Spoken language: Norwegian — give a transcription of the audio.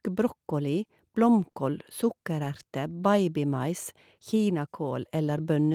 brokkoli, blomkål, sukkererter, babymais, kinakål eller